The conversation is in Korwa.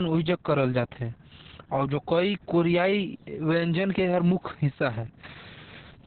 होथे। कचरा निपटाए बर बहुत तगड़ा कानून होथे ओमन के अउ ऐ हर व्यंजन के मुख्य हिस्सा हवे।